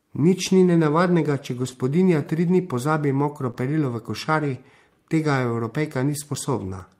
Nič ni nenavadnega, če gospodinja tri dni pozabi mokro perilo v košari, tega Evropejka ni sposobna.